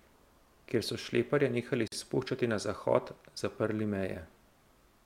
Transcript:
Ker so šleperje nehali spuščati na Zahod, zaprli meje.